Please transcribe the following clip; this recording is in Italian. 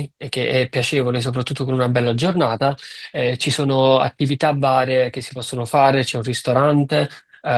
e che è piacevole soprattutto con una bella giornata Eh, ci sono attività varie che si possono fare, c'è un ristorante,